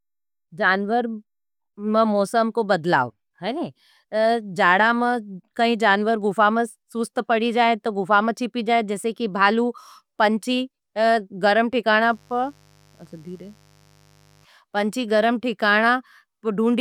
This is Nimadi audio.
जानवर में मोसम को बदलाओ। है नी, जाड़ा में कई जानवर गुफा में सुस्त पड़ी जाये तो गुफा में छिपी जाये। जैसे की भालू, पंची गरम ठीकाना ढूँढी